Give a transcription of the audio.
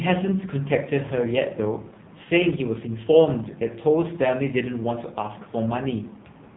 hasn't contacted her yet though saying he was informed that Toh's family didn't want to ask for money